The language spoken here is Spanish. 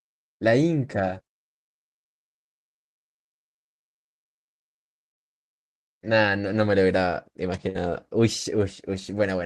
La inca. Nah, no, no me lo hubiera imaginado. Uy, uy, uy. Bueno, bueno,